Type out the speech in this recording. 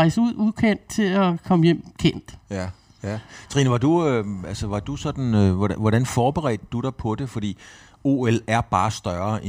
rejse ud ukendt til at komme hjem kendt. Ja. Ja. Trine, var du, øh, altså, var du sådan, øh, hvordan, hvordan forberedte du dig på det? Fordi OL er bare større,